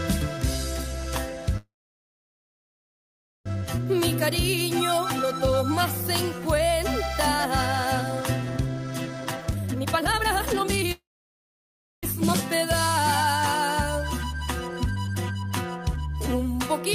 No lo tomas en cuenta. Mi palabra lo mismo te da. Un